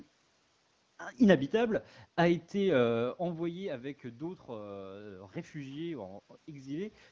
inhabitable, a été euh, envoyée avec d'autres réfugiés ou exilés